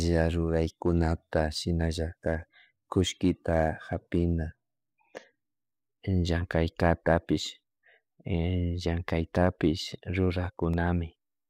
ruraykunata shinalla kullkita japina llankataypish llankaytapish rurackunami